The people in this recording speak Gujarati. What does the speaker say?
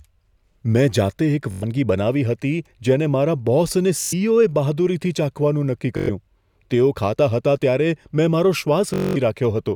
મેં જાતે એક વાનગી બનાવી હતી, જેને મારા બોસ અને સી.ઇ.ઓ.એ બહાદુરીથી ચાખવાનું નક્કી કર્યું. તેઓ ખાતા હતા ત્યારે મેં મારો શ્વાસ રાખ્યો હતો.